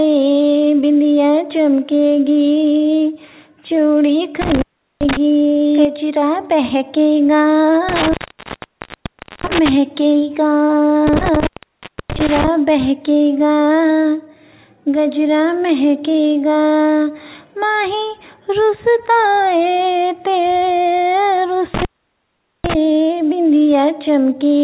जाए बिंदिया चमकेगी चूड़ी गजरा बहकेगा महकेगा बहकेगा गजरा महकेगा माही रुसताए ते रुस जाए बिंदिया चमकेगी